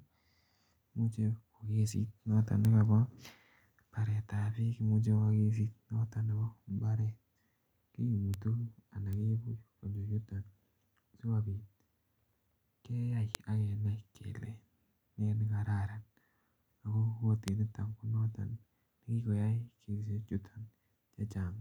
muche kko kesit noton nekobo mbaretab biik muche ko kokesit noton nebo mbaret kimutu anan kekur konyo yuton sikobit keyai ak kenai kelee ne nekararan ak ko kotini niton ko nekikoyai kesinit kenyishek chechang'